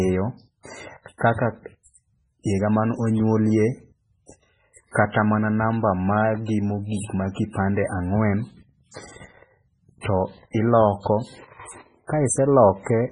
piyo kaka higa man onyuolie kata namba magi mogik mag kipande ang'wen. To iloko. Ka iseloke